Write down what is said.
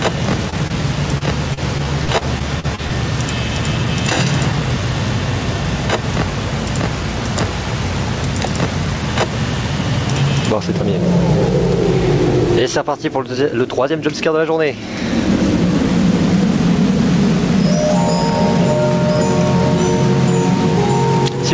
Bon, c'est terminé. Et c'est reparti pour le, le troisième jumpscare de la journée. Et